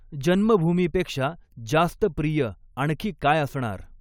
जन्मभूमीपेक्षा जास्त प्रिय आणखी काय असणार